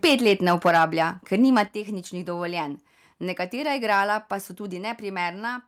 pet let ne uporablja, ker nima tehničnih dovoljenj, nekatera igrala pa so tudi neprimerna,